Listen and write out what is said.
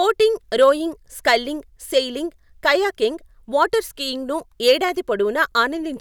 boating, rowing, sculling, sailing, kayaking, water స్కీయింగ్ను ఏడాది పొడవునా